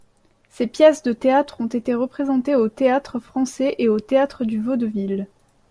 Ses pièces de théâtre ont été représentées au Théâtre-Français et au Théâtre du Vaudeville.